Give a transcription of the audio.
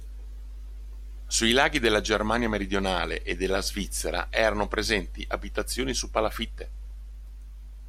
Sui laghi della Germania meridionale e della Svizzera erano presenti abitazioni su palafitte.